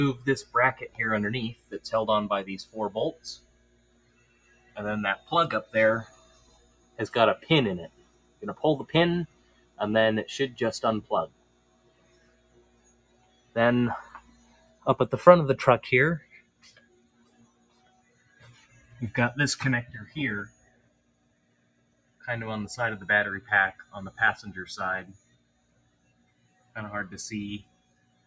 this bracket here underneath that's held on by these four bolts. And then that plug up there has got a pin in it. You're gonna pull the pin and then it should just unplug. Then up at the front of the truck here, we've got this connector here, kind of on the side of the battery pack on the passenger side kind of hard to see